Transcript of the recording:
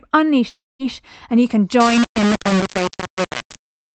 Unleash Niche, and you can join in the conversation with us. To